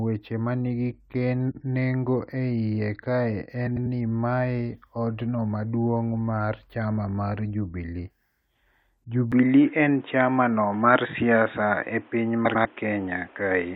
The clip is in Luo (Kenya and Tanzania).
weche manigi nengo e iye kae en ni mae odno maduong' mar chama mar Jubilee. Jubilee en chamano mar siasa e piny mar Kenya kae,